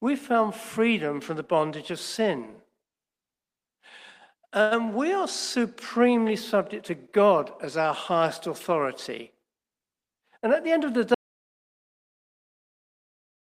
we've found freedom from the bondage of sin. And we are supremely subject to God as our highest authority. And at the end of the day,